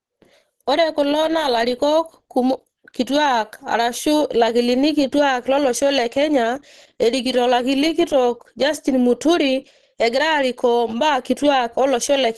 ore kulo naa ilarikok kumo kituak ashu ilakilini kituak lolosho le kenya erikito olakili kitok Justin muturi egira arikoo imbaa kituak olosho le